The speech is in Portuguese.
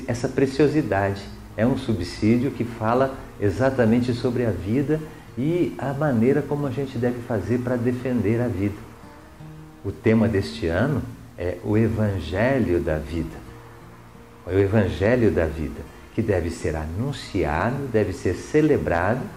essa preciosidade. É um subsídio que fala exatamente sobre a vida e a maneira como a gente deve fazer para defender a vida. O tema deste ano é o Evangelho da Vida. É o Evangelho da Vida, que deve ser anunciado, deve ser celebrado